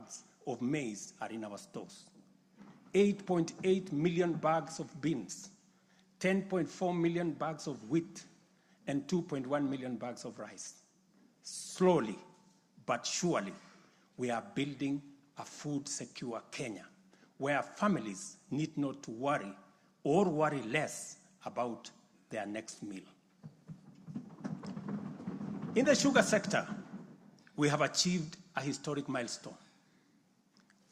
bags of maize are in our stores. 8.8 million bags of beans, 10.4 million bags of wheat, and 2.1 million bags of rice. Slowly but surely, we are building a food secure Kenya where families need not to worry or worry less about their next meal. In the sugar sector, we have achieved a historic milestone